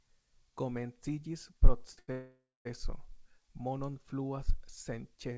Komenciĝis proceso, mono fluas sen